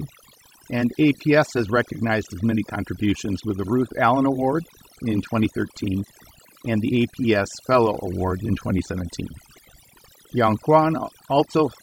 And APS has recognized his many contributions with the Ruth Allen Award in 2013 and the APS Fellow Award in 2017. Yong-Hwan also